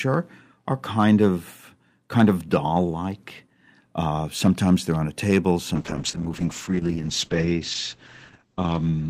are are kind of kind of doll-like. Uh, sometimes they're on a table, sometimes they're moving freely in space. Um,